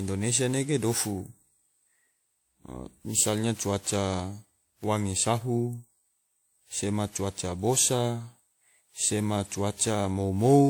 indonesia ne ge dofu, misalnya cuaca wange sahu, sema cuaca bosa, sema cuaca mou-mou,